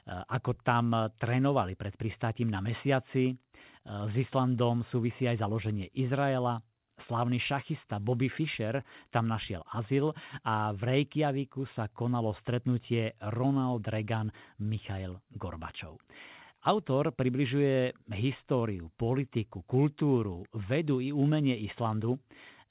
ako tam trénovali pred pristátím na mesiaci. E, s Islandom súvisí aj založenie Izraela, Slávny šachista Bobby Fischer tam našiel azyl a v Reykjaviku sa konalo stretnutie Ronald Reagan Michail Gorbačov. Autor približuje históriu, politiku, kultúru, vedu i umenie Islandu.